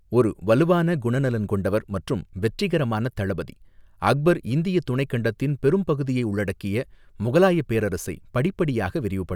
ஒரு வலுவான குணநலன் கொண்டவர் மற்றும் வெற்றிகரமான தளபதி, அக்பர் இந்திய துணைக் கண்டத்தின் பெரும்பகுதியை உள்ளடக்கிய முகலாயப் பேரரசை படிப்படியாக